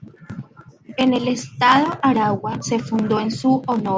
En el estado Aragua se fundó en su honor